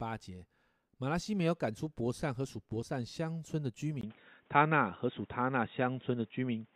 八节，马拉西没有赶出博善和属博善乡村的居民，他那和属他那乡村的居民，